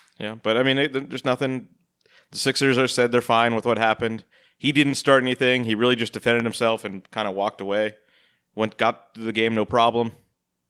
Yeah, but I mean, it, there's nothing. The Sixers are said they're fine with what happened. He didn't start anything. He really just defended himself and kind of walked away. Went got the game no problem.